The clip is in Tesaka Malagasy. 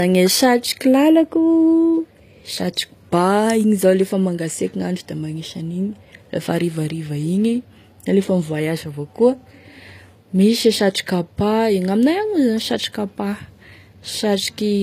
satroky lalako, satroky ba, igny zao lefa mangaseky gn'andro da magnisy an'igny, lafa harivariva igny na lefa mivoyage avao koa, misy e satroky apaha, gn'aminay agny moa e misy an'io, satroky